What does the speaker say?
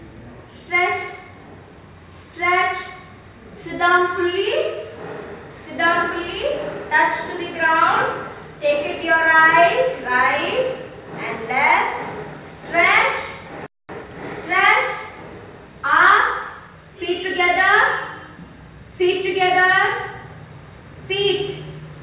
Stretch. Stretch. Sit down fully. Sit down fully. Touch to the ground. Take it your eyes. Right and left. Stretch. Stretch. Up. Feet together. Feet together.